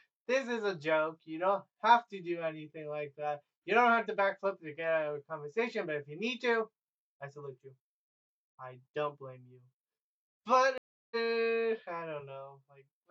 this is a joke. You don't have to do anything like that. You don't have to backflip to get out of a conversation, but if you need to, I salute you. I don't blame you. But uh, I don't know. Like,